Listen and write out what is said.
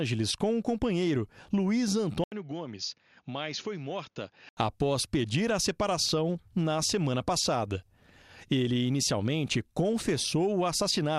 Angeles com um companheiro, Luiz Antônio Gomes, mas foi morta após pedir a separação na semana passada. Ele inicialmente confessou o assassinato,